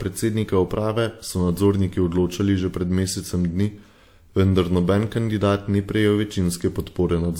predsednika uprave so nadzorniki odločali že pred mesecem dni, vendar noben kandidat ni prejel večinske podpore